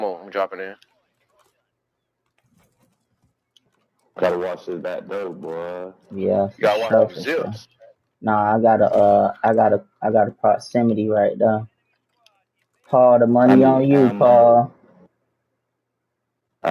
more. I'm dropping in. Gotta watch this back door, boy. Yeah. You gotta watch them zips. Nah, I got a, uh, I got a, I got a proximity right there. Paul, the money on you, ammo. Paul. I